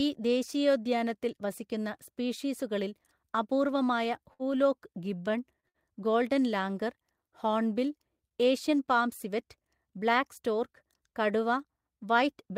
ഈ ദേശീയോദ്യാനത്തിൽ വസിക്കുന്ന സ്പീഷീസുകളിൽ അപൂർവ്വമായ hoolock gibbon, golden langur, hornbill, Asian palm civet, black stork, കടുവ, വൈറ്റ്